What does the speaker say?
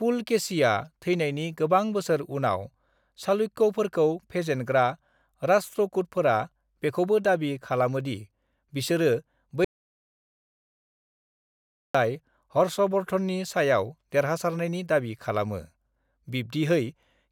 "पुलकेशीआ थैनायनि गोबां बोसोर उनाव चालुक्यफोरखौ फेजेनग्रा राष्ट्रकूटफोरा बेखौबो दाबि खालामोदि बिसोरो बै जाय हर्षवर्धननि सायाव देरहासारनायनि दाबि खालामो, बिब्दिहै